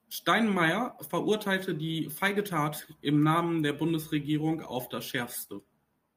Steinmeier verurteilte die „feige Tat“ im Namen der Bundesregierung „auf das Schärfste“.